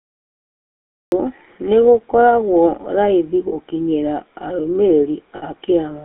rũngĩkoro nĩ gũkoragwo raithi gũkinyĩra arũmĩrĩri kĩama.